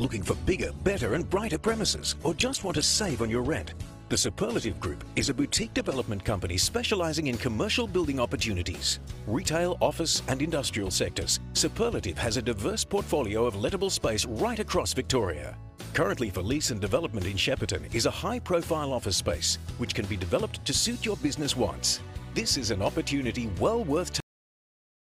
Looking for bigger, better and brighter premises? Or just want to save on your rent? The Superlative Group is a boutique development company specializing in commercial building opportunities. Retail, office and industrial sectors, Superlative has a diverse portfolio of lettable space right across Victoria. Currently for lease and development in Shepparton is a high-profile office space which can be developed to suit your business wants. This is an opportunity well worth